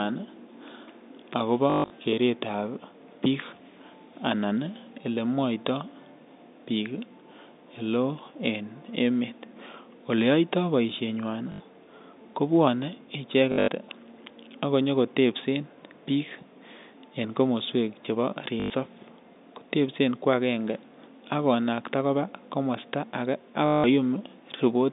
agobo keretab biik anan elemwoito biikoleo en emet. Oleyoito boisienywan kobwane icheget ak konyokotebsen biik en komoswek chebo resop. Kotepsen kwagenge ak konakta koba komosta age ak koyum ripotit.